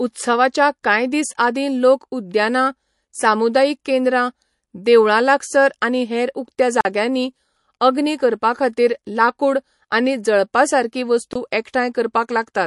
उत्सवाच्या कांय दीस आदीं लोक उद्यानां, सामुदायिक केंद्रां, देवळां लागसार आनी हेर उक्त्या जाग्यांनी अग्नी करपा खातीर लांकूड आनी जळपासारकीं वस्तू एकठांय करपाक लागतात.